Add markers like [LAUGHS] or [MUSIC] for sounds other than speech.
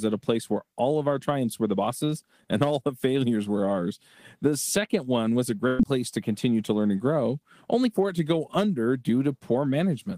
at a place where all of our triumphs were the bosses [LAUGHS] and all the failures were ours. The second one was a great place to continue to learn and grow, only for it to go under due to poor management.